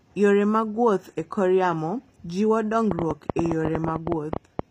Yore mag wuoth e kor yamo jiwo dongruok e yore mag wuoth.